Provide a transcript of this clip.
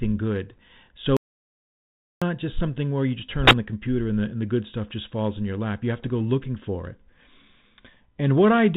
good. So not just something where you just turn on the computer and the, and the good stuff just falls in your lap. You have to go looking for it. And what I